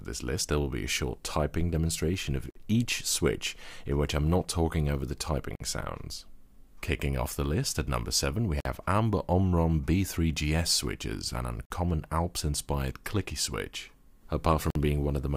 this list, there will be a short typing demonstration of each switch, in which I'm not talking over the typing sounds. Kicking off the list at number 7 we have Amber Omron B3GS switches, an uncommon Alps-inspired clicky switch. Apart from being one of the